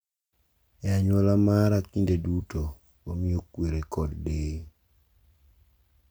E anyuola mara kinde duto wamiyo kwere kod daye ,